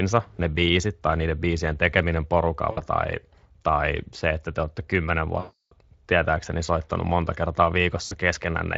ne biisit tai niiden biisien tekeminen porukalla tai, tai se, että te olette kymmenen vuotta tietääkseni soittanut monta kertaa viikossa keskenänne